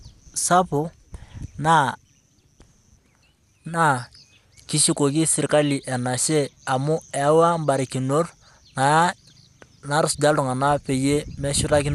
sapuk ,naa kishukoki serkali enashe amu eewa mbarikinot naatusuja iltunganak peyie peshutakino